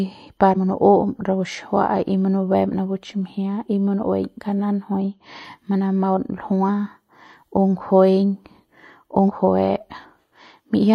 par munu'um rapu xijiua'a y munubem napu chimjia y munu'ueiñ kanan jui manamaun ljua o nguejeiñ o ngueje mi'ia